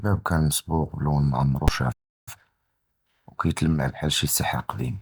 הַבַּאבּ קַאנ מְסְבּוּغ בְּלוֹן מַעְמְרוּ שָאפּוּ, וְקִיתְלַמַע בְחַל שִי סִיחְר קְדִים